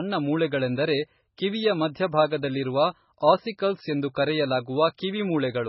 ಸಣ್ಣ ಮೂಳೆಗಳೆಂದರೆ ಕಿವಿಯ ಮಧ್ಯ ಭಾಗದಲ್ಲಿರುವ ಆಸಿಕಲ್ಸ್ ಎಂದು ಕರೆಯಲಾಗುವ ಕಿವಿ ಮೂಳೆಗಳು